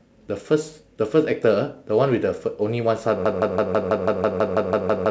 the first the first actor the one with the f~ only one son only